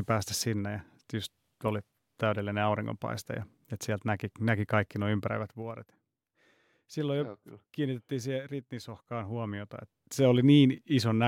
päästä sinne. Ja just oli täydellinen auringonpaiste ja että sieltä näki, näki kaikki nuo ympäröivät vuoret. Silloin jo Joo, kiinnitettiin siihen ritnisohkaan huomiota, että se oli niin ison